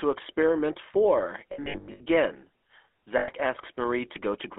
to experiment four, and they meet again. Zach asks Marie to go to